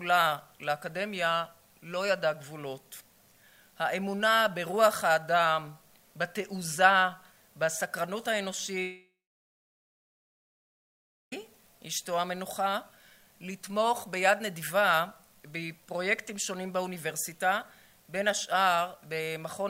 כולה, לאקדמיה, לא ידע גבולות. האמונה ברוח האדם, בתעוזה, בסקרנות האנושית, אשתו המנוחה, לתמוך ביד נדיבה בפרויקטים שונים באוניברסיטה, בין השאר במכון